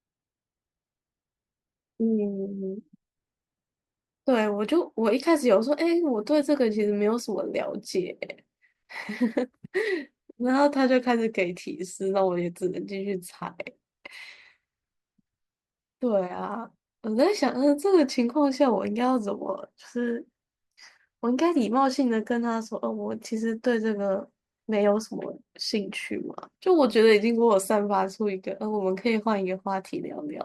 嗯，对，我就我一开始有说，哎、我对这个其实没有什么了解，然后他就开始给提示，那我也只能继续猜。对啊，我在想，嗯，这个情况下我应该要怎么，就是我应该礼貌性的跟他说，哦，我其实对这个没有什么兴趣嘛。就我觉得已经给我散发出一个，呃，我们可以换一个话题聊聊